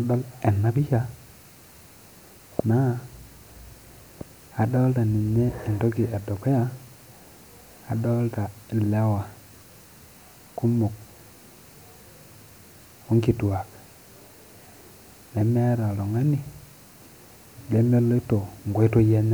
ena pisha naa adolta ninye entoki edukuya adolta ilewa kumok onkituak nemeeta oltung'ani lemeloito inkoitoi